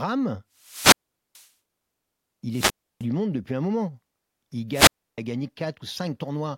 Ram, il du monde depuis un moment il a gagné quatre ou cinq tournois